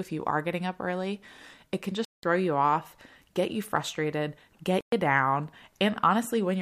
if you are getting up early, it can just throw you off get you frustrated, get you down. And honestly, when